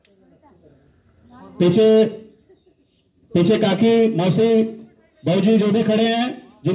पीछे पीछे काकी मौसी भाजी जो भी खड़े हैं जिनको